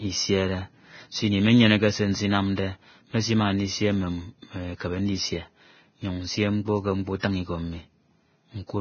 inside do ini mmenyeneke se nnamde mmesima ndisie mme ekebe ndisie nnyuñ nsie mkpo me mkpo ufiñ Iko mmi nkud